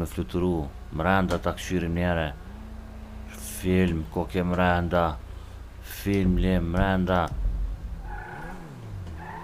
me fluturu Mrenda ta këshyrim njere Film ko ke mrenda Film le mrenda